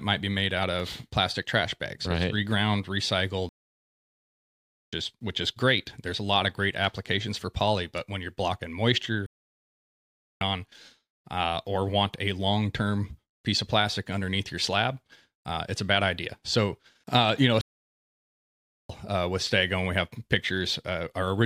might be made out of plastic trash bags. So right. reground, recycled, is which is great. There's a lot of great applications for poly, but when you're blocking moisture, radon, uh, or want a long term piece of plastic underneath your slab, uh, it's a bad idea. So uh, you know, a uh, with and we have pictures. Uh, our